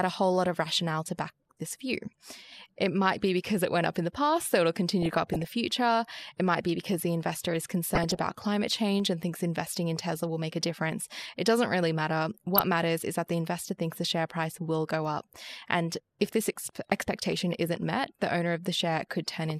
a whole lot of rationale to back this view. It might be because it went up in the past, so it'll continue to go up in the future. It might be because the investor is concerned about climate change and thinks investing in Tesla will make a difference. It doesn't really matter. What matters is that the investor thinks the share price will go up. And if this ex- expectation isn't met, the owner of the share could turn